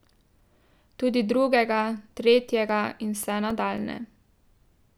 Tudi drugega, tretjega in vse nadaljnje.